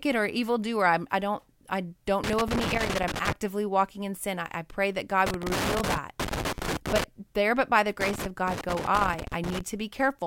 or doer. I'm. I don't I don't know of any area that I'm actively walking in sin. I, I pray that God would reveal that. But there, but by the grace of God, go I. I need to be careful